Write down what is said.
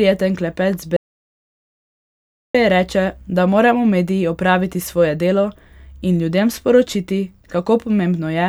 prijeten klepet z najprej reče, da moramo mediji opraviti svoje delo in ljudem sporočiti, kako pomembno je,